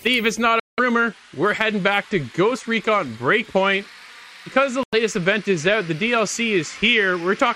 Steve, it's not a rumor. We're heading back to Ghost Recon Breakpoint. Because the latest event is out, the DLC is here. We're talking